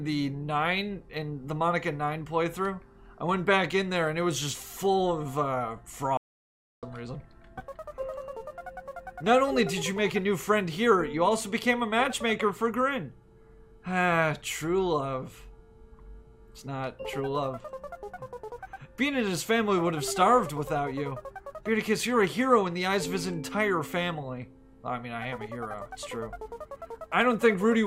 the 9, in the Monica 9 playthrough. I went back in there and it was just full of uh, frogs some reason. Not only did you make a new friend here, you also became a matchmaker for Grin. Ah, true love. It's not true love. Bean and his family would have starved without you. Beardicus, you're a hero in the eyes of his entire family. I mean, I am a hero, it's true. I don't think Rudy